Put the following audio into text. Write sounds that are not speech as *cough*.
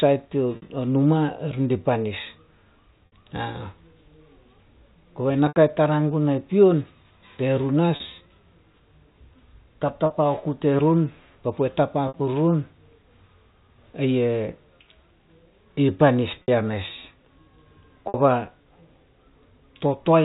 sait to, o numa, erun di panis. *hesitation* Kobei naka tara gunai pion, terun as, taptapa oku terun, papue tapa purirun, *unintelligible* i panis pea mes. Koba to toae